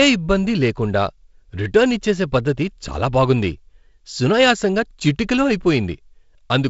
ఇబ్బంది లేకుండా రిటర్న్ ఇచ్చేసే పద్ధతి చాలా బావుంది. సునాయసంగా చిటికెలో అయిపోయింది. అందుకు